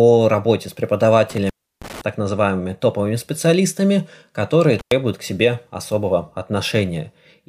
о работе с преподавателями так называемыми топовыми специалистами, которые требуют к себе особого отношения –